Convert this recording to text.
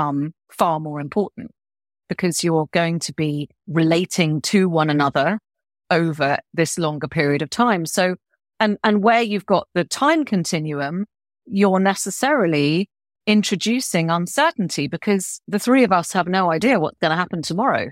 become far more important because you're going to be relating to one another over this longer period of time. So, and, and where you've got the time continuum, you're necessarily introducing uncertainty because the three of us have no idea what's going to happen tomorrow.